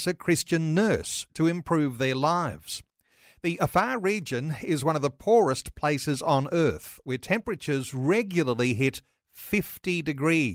a Christian nurse to improve their lives. The Afar region is one of the poorest places on earth, where temperatures regularly hit 50 degrees,